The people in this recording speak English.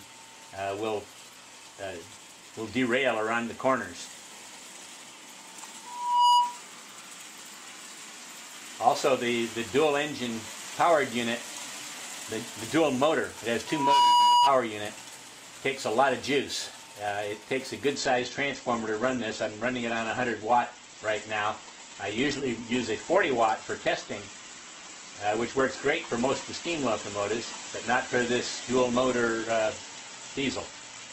uh, will, uh, will derail around the corners. Also the, the dual engine powered unit, the, the dual motor, it has two motors in the power unit, takes a lot of juice. Uh, it takes a good sized transformer to run this. I'm running it on 100 watt right now. I usually use a 40 watt for testing, uh, which works great for most of the steam locomotives, but not for this dual motor uh, diesel.